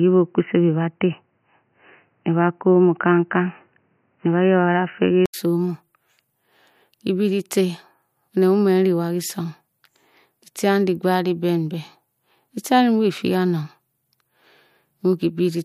yip okwuse bi ba tě bi ba ko a omu kangkang ne ba yib a ba da fe ke kise omu dibě ditce, oned muu me n-ri wa gisong ditcě andi gbaad diben mbe ditce andi muuri-fii kanong ki muu ribě